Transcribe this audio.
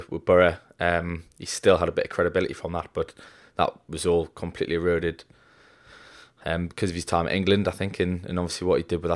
with Boro, um, he still had a bit of credibility from that, but that was all completely eroded um, because of his time at England, I think, and, and obviously what he did with